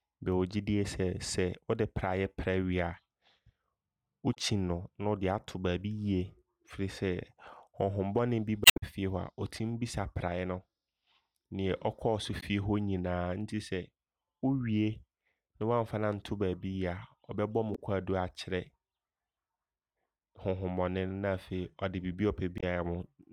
bɛwɔ gyidie ɛ sɛ wode prayɛ pra wie a, wokyim no ne wode ato baabi yie. Firi sɛ honhom bɔne bi ba fie hɔ a ɔtim bisa prayɛ no neɛ ɔkɔɔso fie hɔ nyinaa. Nti sɛ wo wie ne wamfa no anto baabi yie a ɔbɛbɔ mo kwaadu akyerɛ honhom bɔne no na afei ɔde bibia ɔpɛ biaa ayɛ ho.